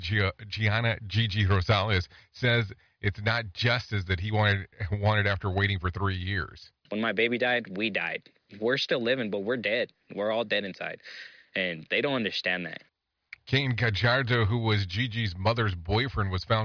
Gianna Gigi Rosales, says it's not justice that he wanted, wanted after waiting for three years. When my baby died, we died. We're still living, but we're dead. We're all dead inside. And they don't understand that. Kane Gajardo, who was Gigi's mother's boyfriend, was found